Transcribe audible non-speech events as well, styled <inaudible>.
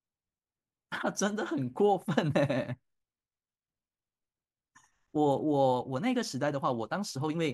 <laughs> 啊，真的很过分呢。我我我那个时代的话，我当时候因为